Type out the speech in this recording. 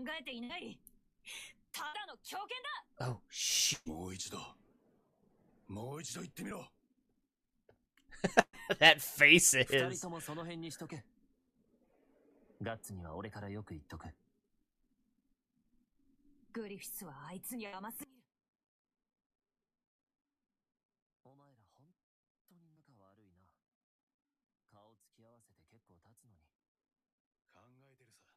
えていないただの狂犬だ、oh, もう一度、もう一度言ってみろ That face is... 二人ともその辺にしとけ。ガッツには俺からよく言っとく。グリフィスはあいつに甘すぎるお前ら本当に仲悪いな顔つき合わせて結構経つのに考えてるさ